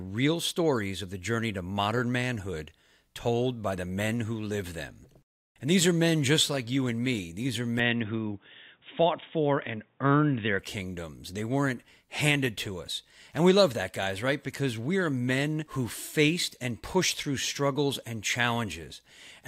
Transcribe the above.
real stories of the journey to modern manhood told by the men who live them. And these are men just like you and me. These are men who fought for and earned their kingdoms. They weren't handed to us. And we love that, guys, right? Because we are men who faced and pushed through struggles and challenges